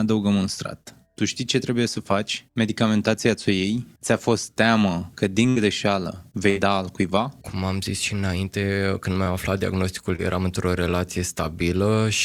adăugăm un strat tu știi ce trebuie să faci, medicamentația ți-o iei, ți-a fost teamă că din greșeală vei da al cuiva? Cum am zis și înainte, când mi-am aflat diagnosticul, eram într-o relație stabilă